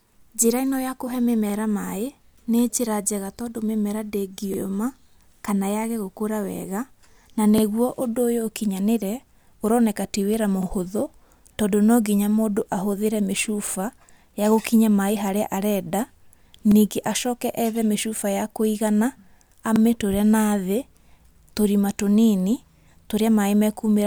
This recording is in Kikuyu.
Njĩra ĩno ya kũhe mĩmera maĩ, nĩ njĩra njega tondũ mĩmera ndĩngĩũma, kana yage gũkũra wega, na nĩguo ũndũ ũyũ ũkinyanĩre, ũroneka ti wĩra mũhũthũ, tondũ no nginya mũndũ ahũthĩre mĩcuba, ya gũkinyia maĩ harĩa arenda. Ningĩ acoke ethe mĩcuba ya kũigana, amĩtũre na thĩ, tũrima tũnini, tũrĩa maĩ mekumĩra